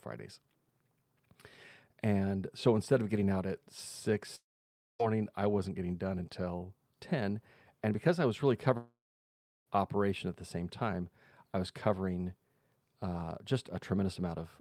Fridays. And so instead of getting out at six, morning, I wasn't getting done until 10. And because I was really covering operation at the same time, I was covering uh, just a tremendous amount of,